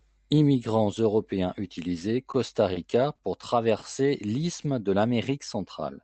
Immigrants européens utilisés Costa Rica pour traverser l'isthme de Amérique centrale.